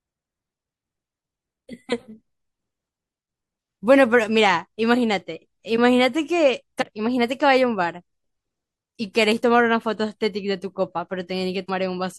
Bueno, pero mira, imagínate, imagínate que bar, imagínate que vaya a un bar y queréis tomar una foto estética de tu copa, pero tenéis que tomar en un vaso